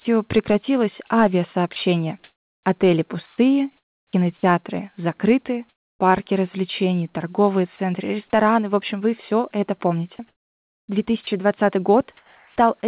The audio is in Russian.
прекратилось авиасообщение. Отели пустые, кинотеатры закрыты, парки развлечений, торговые центры, рестораны, в общем, вы все это помните. 2020 год стал